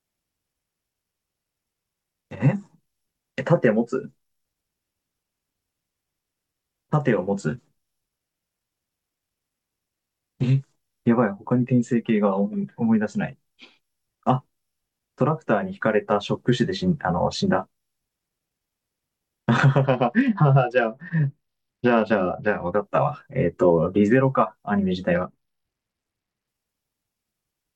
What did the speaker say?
ええ、盾持つ盾を持つえ、やばい。他に転生系が思い、思い出せない。あ、トラクターに引かれたショック死で死ん、あの、死んだ。はははは。じゃあ、じゃあ、じゃあ、じゃあ、わかったわ。えっと、リゼロか、アニメ自体は。